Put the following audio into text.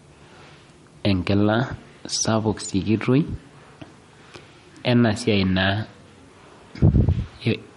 enkila sapuk tulelei enasia enturore